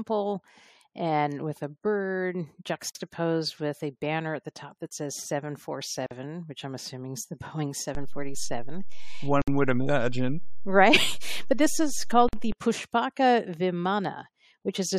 temple and with a bird juxtaposed with a banner at the top that says 747, which I'm assuming is the Boeing 747. One would imagine. Right. But this is called the Pushpaka Vimana, which is